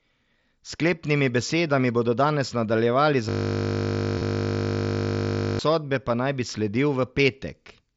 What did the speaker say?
S sklepnimi besedami bodo danes nadaljevali sodbe pa naj bi sledil v petek.